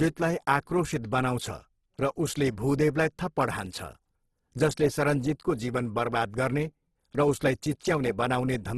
आक्रोशित बनाउँछ र उसले भुदेवलाई थप्पड हान्छ, जसले सरनजितको जीवन बर्बाद गर्ने र उसलाई चिच्याउने बनाउने